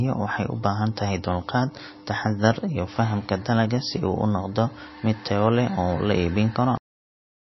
waxay u baahan tahay dulqaad, taxaddar iyo fahamka dalagga si uu u noqdo mid tayo leh oo la iibin karo